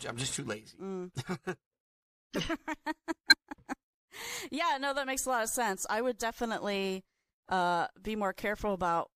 I'm just too lazy. Mm. yeah, no, that makes a lot of sense. I would definitely uh, be more careful about